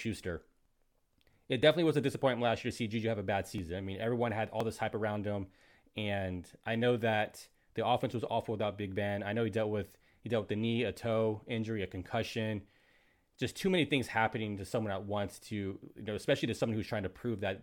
Schuster. It definitely was a disappointment last year to see Juju have a bad season. I mean, everyone had all this hype around him. And I know that the offense was awful without Big Ben. I know he dealt with he dealt with the knee, a toe injury, a concussion. Just too many things happening to someone at once to, you know, especially to someone who's trying to prove that